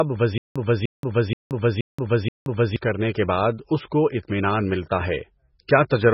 وزیر کرنے کے بعد اس کو اطمینان ملتا ہے، کیا تجربہ